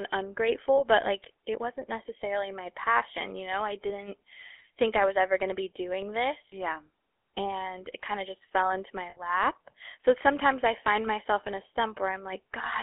ungrateful, but like it wasn't necessarily my passion, you know? I didn't think I was ever going to be doing this. Yeah. And it kind of just fell into my lap. So sometimes I find myself in a stump where I'm like, God,